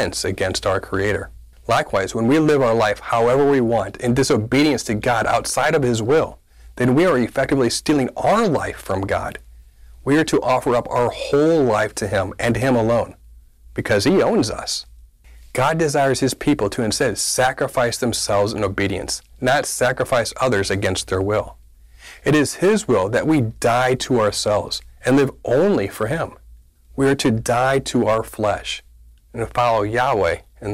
against our Creator. Likewise, when we live our life however we want in disobedience to God outside of His will, then we are effectively stealing our life from God. We are to offer up our whole life to Him and Him alone because He owns us. God desires His people to instead sacrifice themselves in obedience, not sacrifice others against their will. It is His will that we die to ourselves and live only for Him. We are to die to our flesh and follow Yahweh in